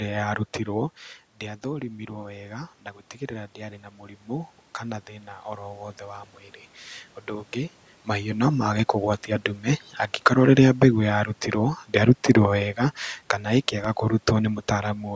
ĩrĩa yarutirwo ndĩathũrũmirwo wega na gũtigĩrĩra ndĩarĩ na mũrimũ kana thĩna oro wothe wa mwĩrĩ. Ũndũ ũngĩ, mahiũ no maage kũgwatia ndume angĩkorwo rĩrĩa mbegũ yarutirwo ndĩarutirwo wega, kana ĩkĩaga kũrutwo nĩ mũtaaramu